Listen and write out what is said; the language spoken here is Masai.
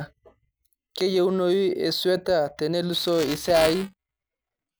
kayieunoyu esweta tenelusoo esiai